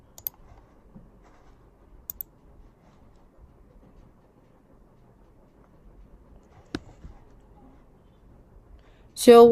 So